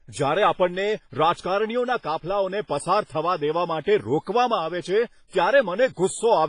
જ્યારે આપણને રાજકારણીઓના કાફલાઓને પસાર થવા દેવા માટે રોકવામાં આવે છે ત્યારે મને ગુસ્સો આવે